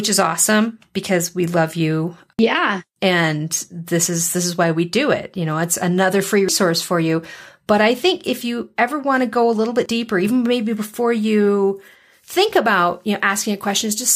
which is awesome because we love you. Yeah. And this is this is why we do it. You know, it's another free resource for you. But I think if you ever want to go a little bit deeper, even maybe before you think about, you know, asking a question, is just